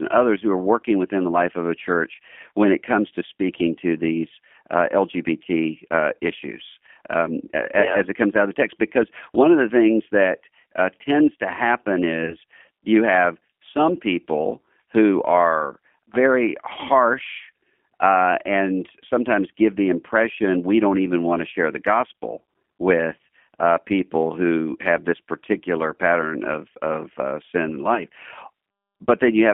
and others who are working within the life of a church when it comes to speaking to these uh, LGBT uh, issues um, yeah. as it comes out of the text? Because one of the things that uh, tends to happen is you have some people who are very harsh uh, and sometimes give the impression we don't even want to share the gospel with uh, people who have this particular pattern of, of uh, sin in life. But then you have